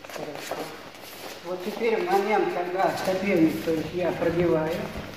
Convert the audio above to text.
Хорошо. Вот теперь в момент, когда стабильность, то есть я пробиваю,